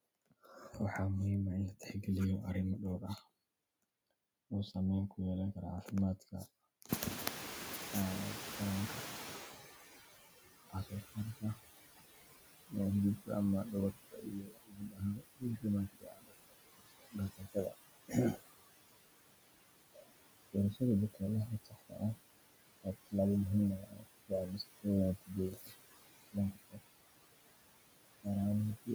Waxaa muhiim ah in la tixgeliyo arrimo dhowr ah oo saamayn ku yeelan kara caafimaadka, taranka, wax-soo-saarka hilibka ama dhogorta, iyo guud ahaan guusha mashruuca dhaqashada. Doorashada bakaylaha saxda ah waa tallaabo muhiim ah oo go’aamisa tayada natiijada aad filan karto, gaar ahaan haddii